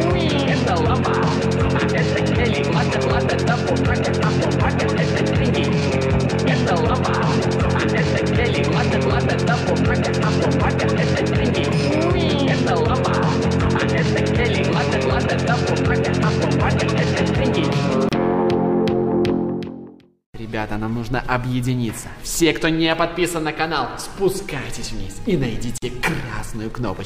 Это лоба, это гели, мата, мата, тапу, ракет, тапу, ракет, это деньги. Ребята, нам нужно объединиться. Все, кто не подписан на канал, спускайтесь вниз и найдите красную кнопочку